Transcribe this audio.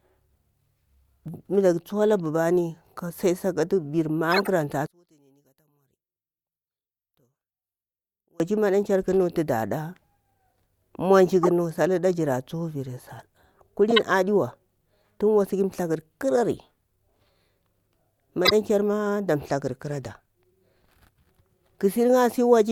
sai vir maƙar antu tasi wutu nini kata mauni ta maɗan kyar ƙa nu tudaƙa munci ƙa niusallurda da ƙa tura kuliri aɗuwa tun wasiki thakar ƙarari maƙan kyar ma da thakar ƙarada ƙasir'ya a si waci